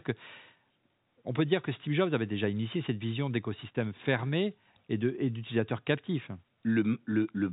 que on peut dire que Steve Jobs avait déjà initié cette vision d'écosystème fermé et d'utilisateur captif. Le, le